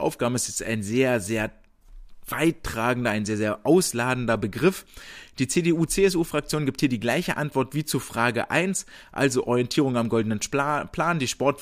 Aufgaben ist jetzt ein sehr, sehr weittragender, ein sehr, sehr ausladender Begriff. Die CDU-CSU-Fraktion gibt hier die gleiche Antwort wie zu Frage 1, also Orientierung am goldenen Plan. Die Sportwelt